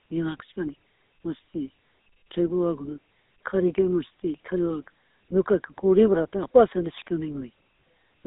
ninakushnanin mashti chaypuk wawakunaka, kari mashti, kari wawaka ñukaka colebrata apasha nishkanini,